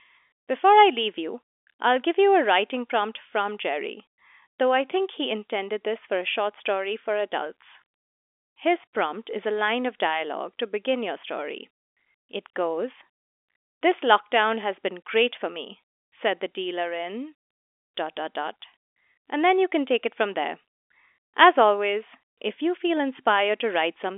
Before I leave you, I'll give you a writing prompt from Jerry, though I think he intended this for a short story for adults. His prompt is a line of dialogue to begin your story. It goes, This lockdown has been great for me, said the dealer in dot dot dot. And then you can take it from there. As always, if you feel inspired to write